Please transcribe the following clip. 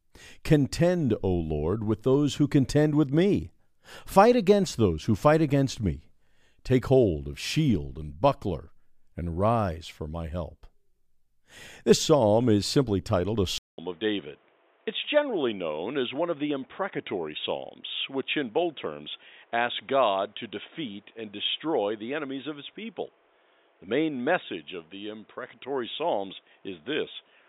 Contend, O Lord, with those who contend with me. Fight against those who fight against me. Take hold of shield and buckler, and rise for my help. This psalm is simply titled a Psalm of David. It's generally known as one of the imprecatory psalms, which in bold terms ask God to defeat and destroy the enemies of his people. The main message of the imprecatory psalms is this